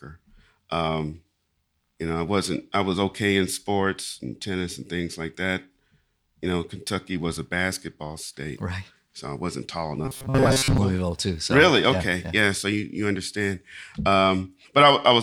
Um, you know, I wasn't, I was okay in sports and tennis and things like that. You know, Kentucky was a basketball state. Right. So I wasn't tall enough for My basketball. wife's from Louisville too. So really? Okay. Yeah. yeah. yeah so you, you understand. Um, but I, I, was